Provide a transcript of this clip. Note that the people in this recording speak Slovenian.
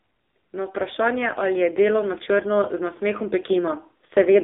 Na vprašanje, ali je delal na črno, z nasmehom prikima: 'Seveda.